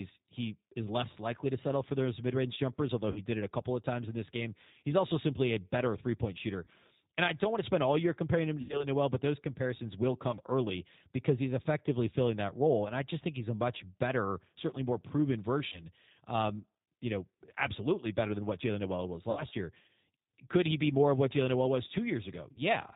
he's he is less likely to settle for those mid range jumpers, although did it a couple of times in this game. He's also simply a better three point shooter. And I don't want to spend all year comparing him to Nowell, but those comparisons will come early because he's effectively filling that role. And I just think he's a much better, certainly more proven version. Um, you know, absolutely better than what Jaylen Nowell was last year could he be more of what Jaylen Nowell was two years ago? Yeah,